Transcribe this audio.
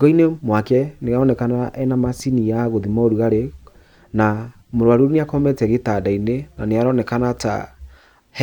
Ngingo-inĩ mwake nĩ aroneka ena macini ya gũthima ũrugrarĩ, na mũrwaru nĩ akomete gĩtanda-inĩ na nĩaroneka